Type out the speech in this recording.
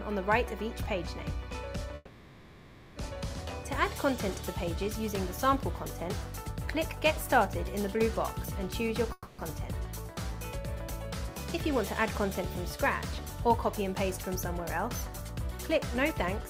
on the right of each page name content to the pages using the sample content, click Get Started in the blue box and choose your content. If you want to add content from scratch or copy and paste from somewhere else, click No Thanks